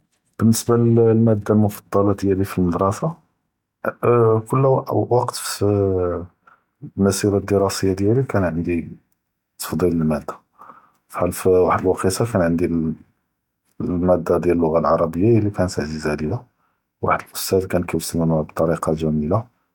בניסבה למאדה אלמופדלה דיאלי פי אלמדרסה, קול וווקט פי פי אלמסירה אלדראסיה דיאלי בקא ענדי תפסיל למאדה פלאחאל פוודה אלוואקיטה בקא ענדי אלמאדה דיאל אללוג’ה אלערביה היא לי בקא עזיזה עליא, וואחד אלאוסטאד בקא קיואסלנא אלמעלומה ביטוריה זוינה,